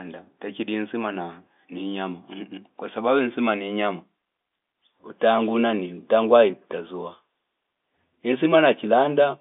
utachilya insima ni inyama kwa sababu insima ni inyama utange uwaikuta zuwa insima na chikinda